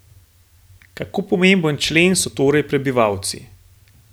Kako pomemben člen so torej prebivalci?